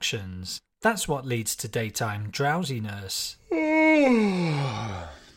functions. That's what leads to daytime drowsiness.